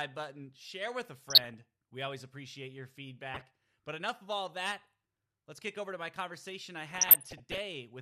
button, share with a friend. We always appreciate your feedback. But enough of all that. Let's kick over to my conversation I had today with